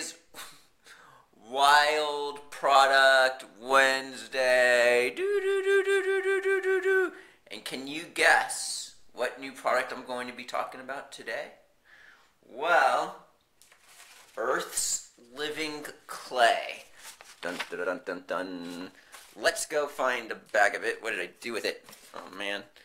is Wild Product Wednesday. Do, do, do, do, do, can you guess what new product I'm going to be talking about today? Well, Earth's Living Clay. Dun, dun, dun, dun, dun. Let's go find a bag of it. What did I do with it? Oh, man.